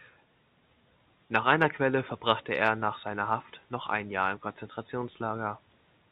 Nach einer Quelle verbrachte er nach seiner Haft noch ein Jahr in einem Konzentrationslager.